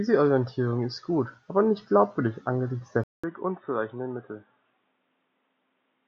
Diese Orientierung ist gut, aber nicht glaubwürdig angesichts der völlig unzureichenden Mittel.